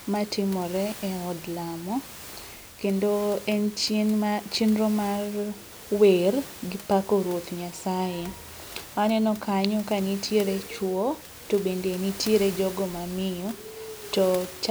matimore e od lamo, kendo en chenro mar wer gi pako ruoth Nyasaye. Aneno kanyo kanitiere chwo to bende nitiere jogo mamiyo to